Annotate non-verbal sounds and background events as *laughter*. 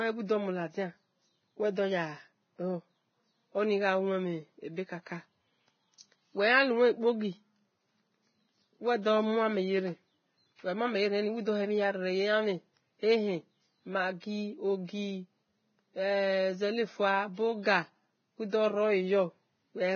wedumu ledia weduyao oniqauweabekaka uvehilulunuimipoqi *hesitation* wedumumiyera weidumumi yo wehemihirere yo anmi ahien maqqi oqi *hesitation* zielefu boqa weduroayo